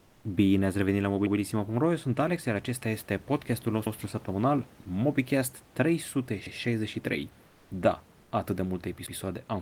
Bine ați revenit la mobilisima.ro, eu sunt Alex, iar acesta este podcastul nostru săptămânal MobiCast 363. Da, atât de multe episoade am